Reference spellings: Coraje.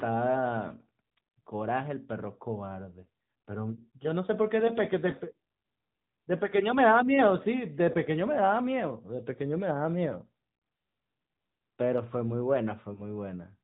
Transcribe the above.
gustaba Coraje, el perro cobarde. Pero yo no sé por qué de, peque- de pe- de pequeño me daba miedo, sí, de pequeño me daba miedo, de pequeño me daba miedo. Pero fue muy buena, fue muy buena.